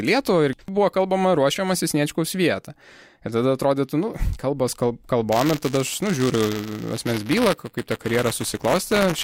į Lietuvą ir buvo kalbama ruošiamas į Sniečkaus vietą. Ir tada atrodytų, nu, kalbos kalb, kalbom ir tada aš, nu, žiūriu asmens bylą, kaip ta karjera susiklostė.